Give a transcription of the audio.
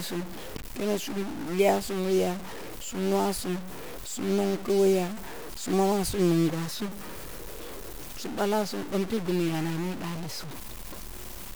nbisum kina su liyasum who ya, su nuwasum, su nonkeh who ya, su moma nungasum su balasum dom oib gumu ya mi balli sum,